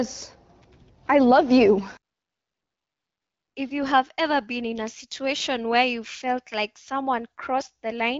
I love you. If you have ever been in a situation where you felt like someone crossed the line,